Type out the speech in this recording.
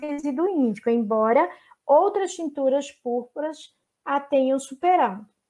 do índico, embora outras tinturas púrpuras a tenham superado.